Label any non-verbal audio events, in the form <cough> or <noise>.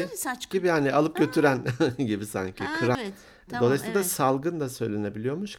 değil saç kıran? Gibi yani alıp götüren <laughs> gibi sanki. Ha, kıran. evet. Tamam, Dolayısıyla evet. salgın da söylenebiliyormuş,